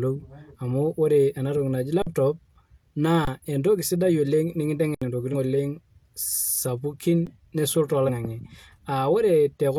amuu ore enatoki najii laputop naa entoki sidai oleng nikintengen ntokitin oleng sapukin neisul te loing'ang'e. Ore te